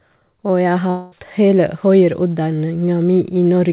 Og jeg har tatt hele høyere utdanninga mi i